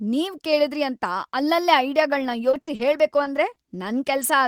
ನೀವ್‌ ಕೇಳಿದ್ರಿ ಅಂತ ಅಲ್ಲಲ್ಲೇ ಐಡಿಯಾಗಳ್ನ ಯೋಚ್ಸಿ ಹೇಳ್ಬೇಕು ಅಂದ್ರೆ ನನ್‌ ಕೆಲ್ಸ